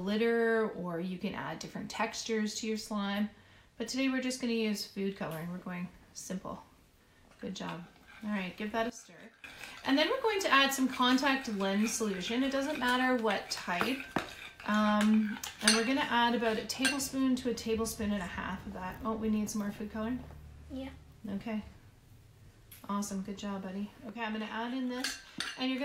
glitter or you can add different textures to your slime. But today we're just going to use food coloring. We're going simple. Good job. All right, give that a stir. And then we're going to add some contact lens solution. It doesn't matter what type. Um, and we're gonna add about a tablespoon to a tablespoon and a half of that. Oh, we need some more food coloring? Yeah. Okay. Awesome, good job, buddy. Okay, I'm gonna add in this, and you're